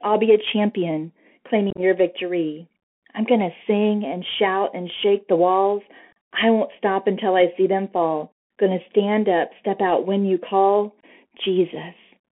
I'll be a champion claiming your victory. I'm going to sing and shout and shake the walls. I won't stop until I see them fall. Going to stand up, step out when you call. Jesus,